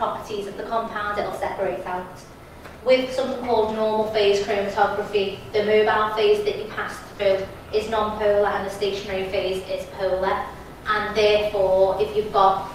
properties of the compound, it'll separate out. With something called normal phase chromatography, the mobile phase that you pass through is non-polar and the stationary phase is polar and therefore if you've got